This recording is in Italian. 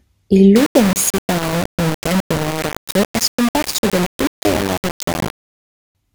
Il lupo messicano, un tempo numeroso, è scomparso del tutto dalla regione.